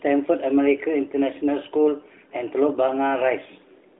Stamford American International School and Telok Blangah Rise